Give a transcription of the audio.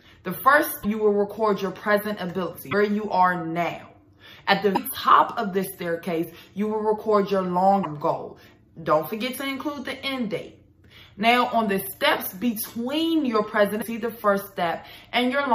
The first step, you will record your present ability, where you are now. At the top of this staircase, you will record your long-term goal. Don't forget to include the end date. Now, on the steps between your present ability, the first step, and your